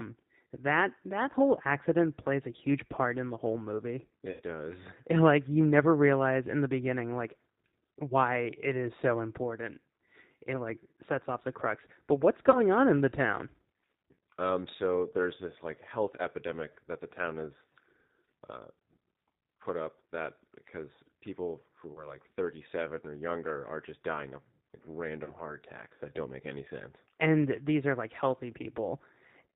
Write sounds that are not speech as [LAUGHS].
that that whole accident plays a huge part in the whole movie. It does. [LAUGHS] And, like you never realize in the beginning like why it is so important. It like sets off the crux. But what's going on in the town? Um so there's this like health epidemic that the town is uh put up that because people who like 37 or younger are just dying of like random heart attacks that don't make any sense. And these are like healthy people.